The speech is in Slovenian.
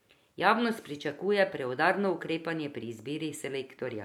Javnost pričakuje preudarno ukrepanje pri izbiri selektorja.